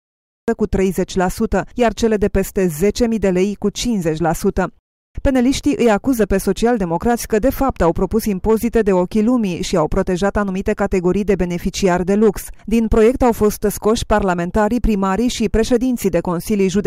impozitează cu 30%, iar cele de peste 10.000 de lei cu 50%. Peneliștii îi acuză pe socialdemocrați că de fapt au propus impozite de ochii lumii și au protejat anumite categorii de beneficiari de lux. Din proiect au fost scoși parlamentarii, primarii și președinții de consilii